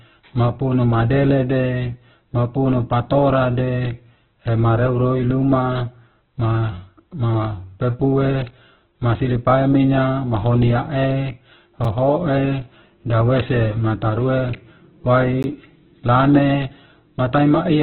mapunu madelede, mapunu patorade, hemareoroi luma ma ma pepue masili paiminya mahoni'ae hohoe dawese matarue wai lane mataima